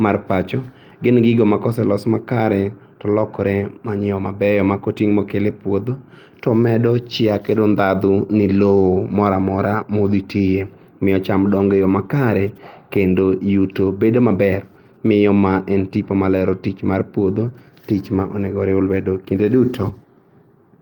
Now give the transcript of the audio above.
mar pacho gin gigo makoselos makare tolokore manyiwa mabeyo makoting' tokele puodho tomedo chia kedo ndhadho ne lo moramora modhitiye. Miyo cham donge yoo makare kendo yuto bedo maber. Miyo maa en tipo malero tich mar puodho. Tich ma onego oriu lwedo kinde duto.